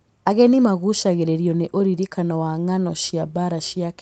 Ageni maguucagĩrĩrio nĩ ũririkanio wa ngano cia mbaara cia